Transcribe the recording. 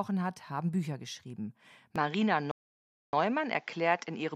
hat, haben Bücher geschrieben. Marina Neumann erklärt in ihrem Buch